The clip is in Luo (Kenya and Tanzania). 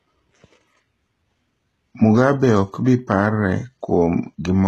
Mugabe okbi parre kuom gimoro